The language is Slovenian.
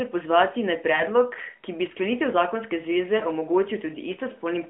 pozvati, naj predlog, ki bi sklenitev zakonske zveze omogočil tudi istospolnim